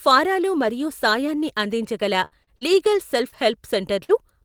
ఫారాలు మరియు సాయాన్ని అందించగల లీగల్ సెల్ఫ్ హెల్ప్ సెంటర్లు